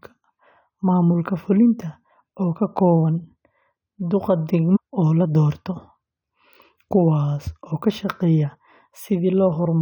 maamulka fulinta oo ka kooban duqa degmada oo la doorto, kuwaas oo ka shaqeeya sidii loo horumarin